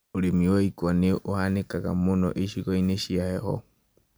ũrĩmi wa ikwa nĩ ũhanĩkaga mũno icigo-inĩ cia heho